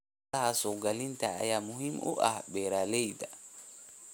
Xeeladaha suuq-geynta ayaa muhiim u ah beeralayda.